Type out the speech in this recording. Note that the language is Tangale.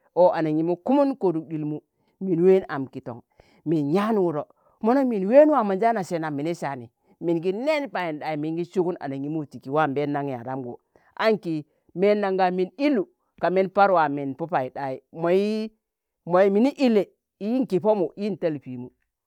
ọ anaṇgimu Kụmụn koduk ɗilmu, min ween am kiton, mim yaan wụdọ, mọ nooṇ min ween waamonjaana sẹ nam mini saani min gi nẹẹn Payinɗai, min gi sụgụn anang̣ium tiki waam mbẹẹndam yadamgụ, aṇki mẹndam ga min ịllụ ka min, par waa min Pọ Paiɗai. mọyi- mọi mini illẹ yin ki Pọmụ, yin talpimu